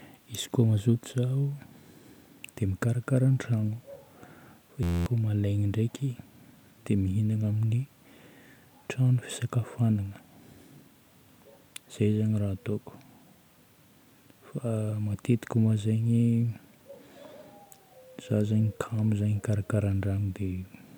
Izy koa mazoto zaho dia mikarakara an-tragno. koa malaigna ndraiky dia mihignana amin'ny tragno fisakafoagnana. Zay zagny raha ataoko. Fa matetika moa zaigny, za zagny kamo hikarakara andrano dia